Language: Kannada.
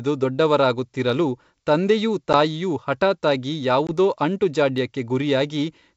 ದೊಡ್ಡವರಾಗುತ್ತಿರಲು ತಂದೆಯೂ ತಾಯಿಯೂ ಹಠಾತ್ತಾಗಿ ಯಾವುದೋ ಅಂಟು ಜಾಡ್ಯಕ್ಕೆ ಗುರಿಯಾಗಿ